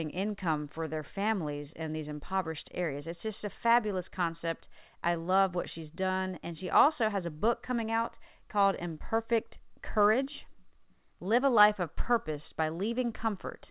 income for their families in these impoverished areas. It's just a fabulous concept. I love what she's done, and she also has a book coming out called Imperfect Courage. Live a life of purpose by leaving comfort